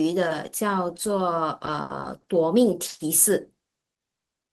的，叫做呃《夺命提示》。